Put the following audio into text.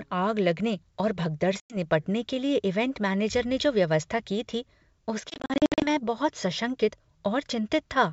आग लगने और भगदड़ निपटने के लिए इवैंट मैनेजर ने जो व्यवस्था की थी उसके बारे में बहुत सशंकित और चिंतित था।